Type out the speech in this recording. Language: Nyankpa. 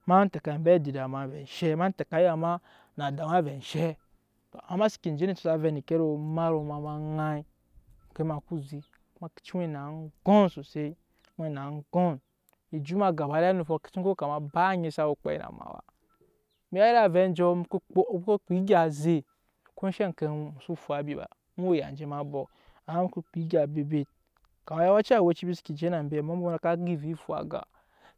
ma tɛke ambe adida ma vɛ enshɛ? Ma tɛke aya ma na ada ma vɛ enshɛ amma seke je onetɔ sa vɛ endeke ro ma ro ma ba ŋai oŋke eŋke ozek ea ke cii we na aŋgɔm sosai we na aŋgɔm ejut ma gadaya onumpɔ ma ke go kama ba anyi xsa we okpɛi na ma ba, mu ya iri avɛ enjɔ mu ko kpa egya eze, ko enshɛ oŋke u xso fwabi ba mu ya enje em'abɔk amma soko kpa egyɛi bebet kama yawanci awɛci embi seke je na mbe ambɔmbɔnɔ ka go ovɛ efwa aga